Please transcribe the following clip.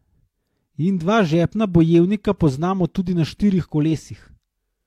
In dva žepna bojevnika poznamo tudi na štirih kolesih.